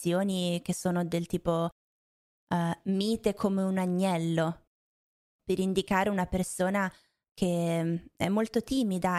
espressioni che sono del tipo eh, mite come un agnello, per indicare una persona che mm, è molto timida